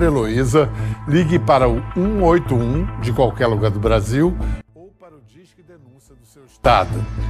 Heloísa, ligue para o 181 de qualquer lugar do Brasil ou para o Disque Denúncia do seu estado.